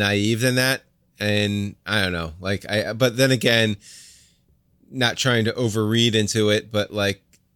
naive than that. And I don't know, like, I, but then again, not trying to overread into it, but like